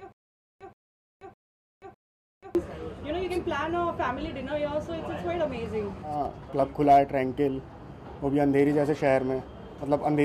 You know, you can plan a family dinner here. So it's it's quite amazing. हाँ club खुला है ट्रैंकिल वो भी अंधेरी जैसे शहर में मतलब अंधेरी